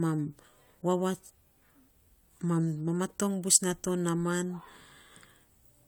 mam wawa mam mamatong bus nato naaman.